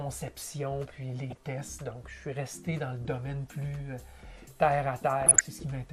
conception, puis les tests. Donc, je suis resté dans le domaine plus euh, terre à terre, c'est ce qui